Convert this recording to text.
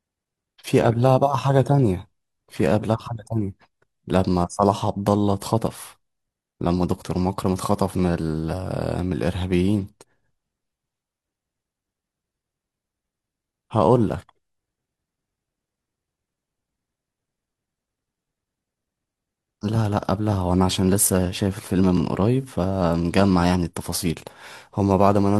في قبلها بقى حاجة تانية في قبلها حاجة تانية لما صلاح عبد الله اتخطف لما دكتور مكرم اتخطف من ال- من الإرهابيين هقول لك لا لا قبلها وانا عشان لسه شايف الفيلم من قريب فمجمع يعني التفاصيل هما بعد ما